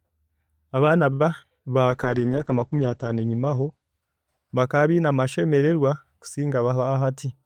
abaana ba- baakare emyaka makumyataano enyimaho, bakaabiine amashemererwa kusinga abaahati,